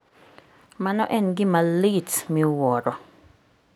Mano en gima lit miwuoro.